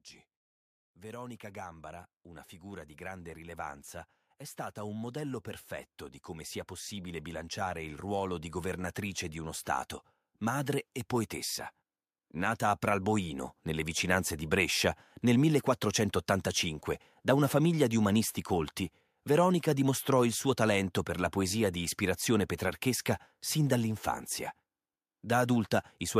oggi. Veronica Gambara, una figura di grande rilevanza, è stata un modello perfetto di come sia possibile bilanciare il ruolo di governatrice di uno Stato, madre e poetessa. Nata a Pralboino, nelle vicinanze di Brescia, nel 1485, da una famiglia di umanisti colti, Veronica dimostrò il suo talento per la poesia di ispirazione petrarchesca sin dall'infanzia. Da adulta i suoi